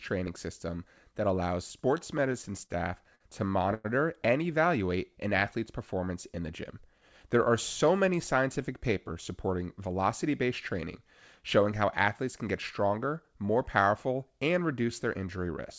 training system that allows sports medicine staff to monitor and evaluate an athlete's performance in the gym. There are so many scientific papers supporting velocity based training, showing how athletes can get stronger, more powerful, and reduce their injury risk.